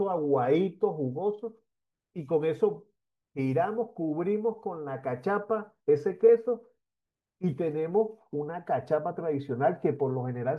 aguadito, jugoso, y con eso giramos, cubrimos con la cachapa ese queso. Y tenemos una cachapa tradicional que por lo general